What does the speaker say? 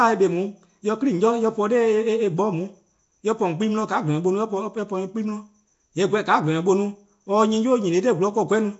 eh 'kli on 'i eh po on 'de eh gboror, 'de eh po :on 'kpa+ 'di-dih :ka :gwlor-nyor-buo-a no-a or po-a :on 'kpa+ 'di-dih. :yee' :ka :gwlor-nyor-buo'-a no-a or 'nyi-a 'yu nyene :ka-: 'gweh-a no